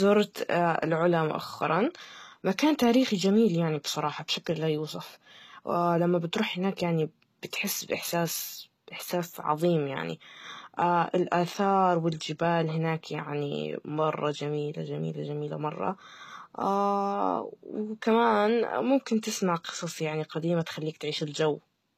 زرت العلا مؤخراً, مكان تاريجخي جميل يعني بصراحة بشكل لا يصف, ولما بتروح هناك يعني بتحس بإحساس, إحساس عظيم, يعني الآثار, الجبال هناك يعني, مرة جميلة, جميلة, جميلة, مرة, وكمان ممكن تسمع قصص يعني قديمة, تخليك تعيش الجو.